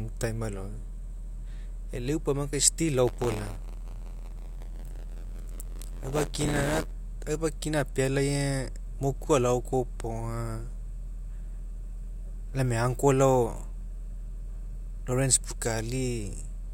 time alogai, e'eleu paumagaikai still laopolaga aufakina gaina aufakina apealai aga moku alao kopoga aga lau emai uncle ao lawrence pukali